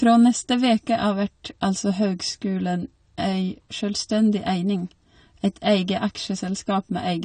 Frå neste veke av vert altså høgskulen ei sjølvstendig eining, eit eige aksjeselskap med eige